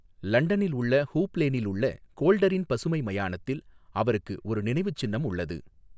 லண்டனில் உள்ள ஹூப் லேனில் உள்ள கோல்டரின் பசுமை மயானத்தில் அவருக்கு ஒரு நினைவுச்சின்னம் உள்ளது.